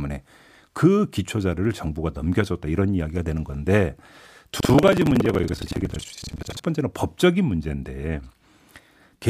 때문에 그 기초 자료를 정부가 넘겨줬다 이런 이야기가 되는 건데 두 가지 문제가 여기서 제기될 수 있습니다. 첫 번째는 법적인 문제인데